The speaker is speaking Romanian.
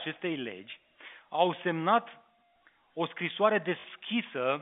acestei legi, au semnat o scrisoare deschisă,